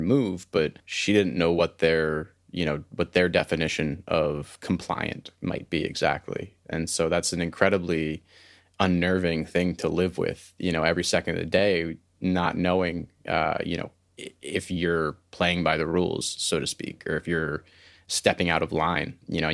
move, but she didn't know what their you know what their definition of compliant might be exactly. And so that's an incredibly unnerving thing to live with. You know, every second of the day, not knowing, uh, you know, if you're playing by the rules, so to speak, or if you're stepping out of line, you know, and